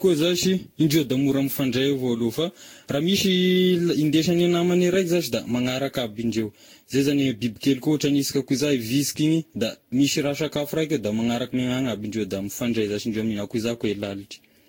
koa zashy, indreo da mora mifandray avao aloha fa raha misy il-indesagn'ny namagny raiky zashy da manaraka aby indreo, zay zagny e bibikely koa ohatra hanisika koa iza visika igny da misy raha sakafo raika da magnaraka ny agny aby indreo da mifandray zashy indreo, magnao akoa zay koa ny lalitry.